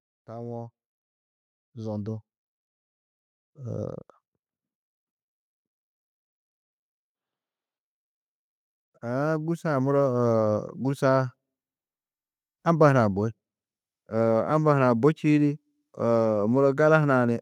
tawo, zondu. aâ gûrso-ã muro gûrso-ã amba hunã bui, amba hunã bui čîidi muro gala hunã ni